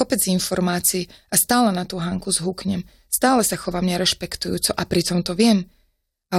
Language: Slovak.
kopec informácií a stále na tú Hanku zhúknem, stále sa chovám nerešpektujúco a pritom to viem. Ale